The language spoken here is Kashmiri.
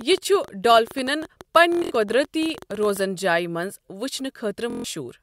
یہِ چھُ ڈالفِنَن پننِہ قۄدرتی روزن جاے منٛز وُچھنہٕ خٲطرٕ مشہوٗر۔